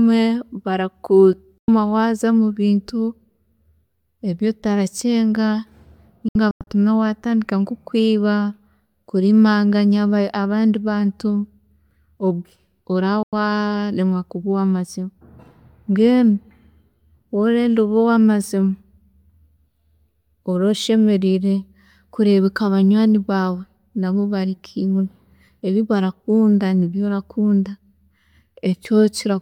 bumwe barakutuma waaza omubintu ebi otaracenga ninga batume waatandika nkokwiiba, kurimanganya abandi bantu obwe oraba waremwa kuba owamazima. Mbwenu waaba orenda obe owamazima oraba oshemeriire kureebeka banywaani baawe nabo bari nkiiwe, ebi barakunda niiwe nibyo orakunda, ekyo